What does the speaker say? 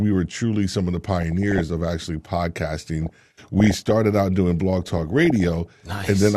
we were truly some of the pioneers of actually podcasting we started out doing Blog Talk Radio, nice. and then